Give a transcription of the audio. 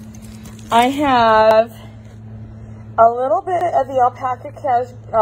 I have a little bit of the alpaca, cash,